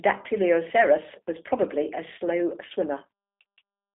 "Dactylioceras" was probably a slow swimmer.